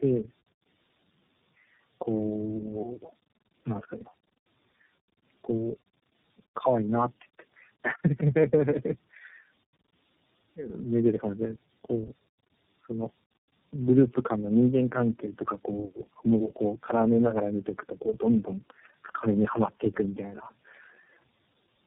て、こう、なんですかね、こう、可愛いなって言って めでる感じで、こう、その、グループ間の人間関係とか、こう、もうこう、絡めながら見ていくと、こう、どんどん深みにはまっていくみたいな。